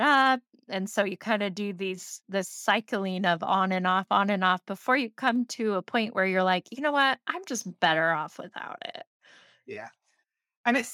up and so you kind of do these this cycling of on and off on and off before you come to a point where you're like you know what i'm just better off without it yeah and it's